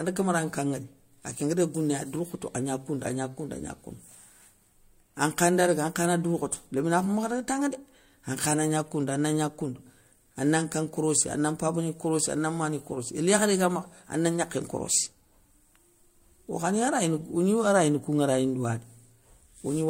ane camara nka nŋwori akén nga daga gouné a dourkhoto agna koundou agna koundou agna koundou, ankha nda daga ankha na dourkhoto, léminakhou makha daga tanŋa dé, ankha na gna koundou ana gna koundou, ana nkan nkorossi ana mpabani korossi, ana mani korossi, yéli yakharé ga makha ana gnakhé nkorossi, okhani arayini kou oni arayini koun ŋarayindoua dé, oni